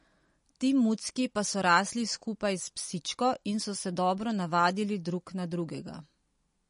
Ti mucki pa so rasli skupaj s psičko in so se dobro navadili drug na drugega.